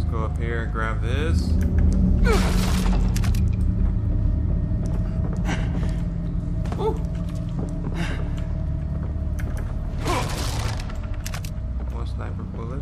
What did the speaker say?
up here and grab this. More sniper bullets.